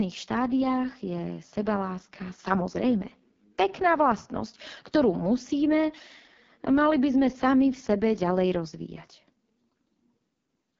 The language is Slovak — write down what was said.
štádiách je sebaláska samozrejme pekná vlastnosť, ktorú musíme a mali by sme sami v sebe ďalej rozvíjať.